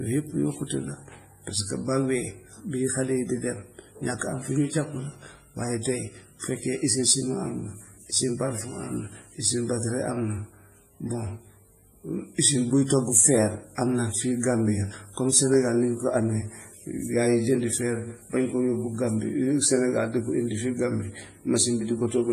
yooyu yëpp yokkute la, parce que bambey bii xale yi di dem ñàkk a am fu ñu jàpp waaye tey bu fekkee usine ciment am na, usine parfoo am na, usine batterie am na, bon usine buy togg fer am na fii gambia comme sénégal nu mu fa amee, gaa yi jënd fer bañ koo yóbbu gambie yooyu yëpp sénégal di ko indi fii gambie, nation bi di ko togg